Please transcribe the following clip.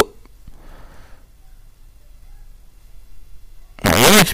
Alguien me...